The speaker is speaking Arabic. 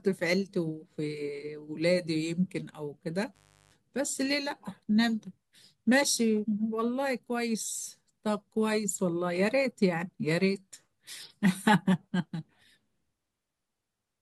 في عيلتي وفي ولادي يمكن او كده بس ليه لا نبدا ماشي والله كويس طب كويس والله يا ريت يعني يا ريت